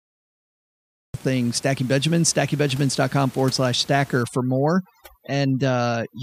things Stacking Benjamins, stackingbenjamins.com forward slash stacker for more. And uh, you